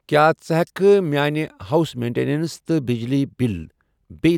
کیٛاہ ژٕ ہٮ۪کہٕ میٲنہِ ہاوُس مینٛٹینَنس تہٕ بِجلی بِل بییٚہِ